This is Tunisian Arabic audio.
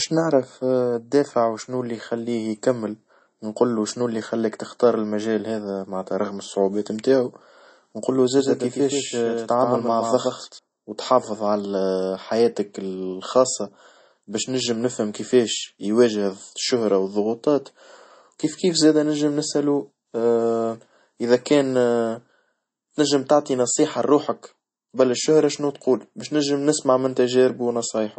باش نعرف الدافع وشنو اللي يخليه يكمل، نقولو شنو اللي خلاك تختار المجال هذا معنتها رغم الصعوبات متاعو، نقولو زادة كيفيش تتعامل مع ضغط وتحافظ على حياتك الخاصة، باش نجم نفهم كيفيش يواجه الشهرة والظغوطات، كيف كيف زادة نجي نسأله إذا كان نجم تعطي نصيحة لروحك بل الشهرة شنو تقول باش نجم نسمع من تجاربه ونصايحه.